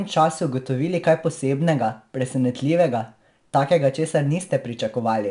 času ugotovili kaj posebnega, presenetljivega, takega, česar niste pričakovali?